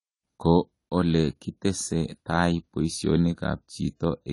ko ole kitese tai boisionikab chito